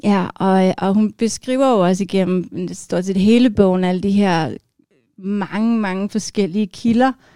Ja, og, og hun beskriver jo også igennem stort set hele bogen alle de her mange, mange forskellige kilder,